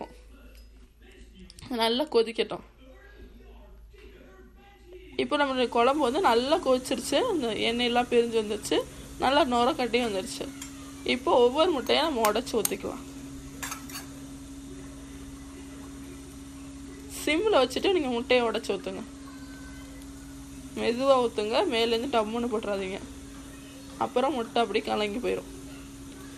நல்லா கொதிக்கட்டும் இப்போ நம்மளுடைய குழம்பு வந்து நல்லா கொதிச்சிருச்சு அந்த எண்ணெயெல்லாம் பிரிஞ்சு வந்துருச்சு நல்லா நுர கட்டி வந்துருச்சு இப்போ ஒவ்வொரு முட்டையும் நம்ம உடச்சி ஊற்றிக்கலாம் சிம்மில் வச்சுட்டு நீங்கள் முட்டையை உடச்சி ஊற்றுங்க மெதுவாக ஊற்றுங்க மேலேருந்து டம்முன்னு போட்டுறாதீங்க அப்புறம் முட்டை அப்படி கலங்கி போயிடும்